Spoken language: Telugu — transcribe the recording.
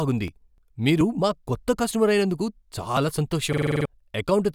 బాగుంది! మీరు మా కొత్త కస్టమర్ అయినందుకు చాలా సంతోషం. ఎకౌంటు